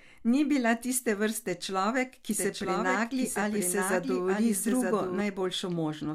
Ni bila tiste vrste človek, ki se prenagli ali se zadovolji z drugo najboljšo